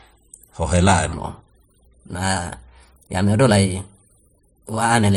hohela mo. Na yam hedo lai u'ana